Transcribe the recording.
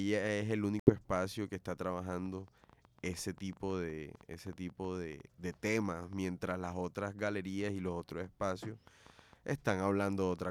ella es el único espacio que está trabajando ese tipo de, ese tipo de temas, mientras las otras galerías y los otros espacios están hablando de otra